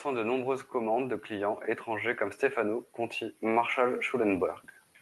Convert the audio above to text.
de nombreuses commandes de clients étrangers, comme Stefano Conti, Marshal Schulenburg.